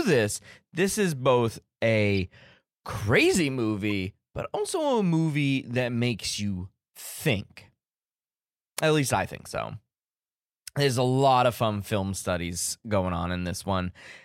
this? This is both a crazy movie, but also a movie that makes you think. At least I think so. There's a lot of fun film studies going on in this one.